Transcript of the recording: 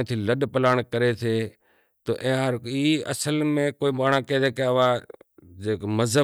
لڈپلانڑ کرے سے ای اصل میں مانڑاں کہیسیں کہ تماں نیں مذہب